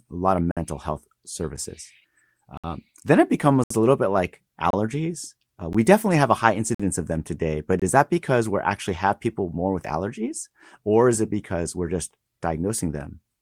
a lot of mental health services. Um, then it becomes a little bit like allergies uh, we definitely have a high incidence of them today, but is that because we're actually have people more with allergies, or is it because we're just diagnosing them?